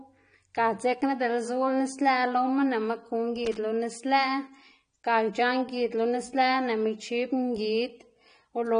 ga dzekna dela zula nis lëꞌ loma nëꞌma ku ngid lo nis lëꞌ ga ic̲h̲aꞌ ngid lo nis lëꞌ nëꞌma ic̲h̲ib ngid. Ulox